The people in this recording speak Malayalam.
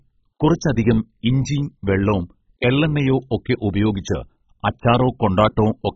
കുറച്ചധികം ഇഞ്ചീം വെള്ളോം എള്ളെണ്ണയോ ഒക്കെ ഉപയോഗിച്ച് അച്ചാറോ കൊണ്ടാട്ടോം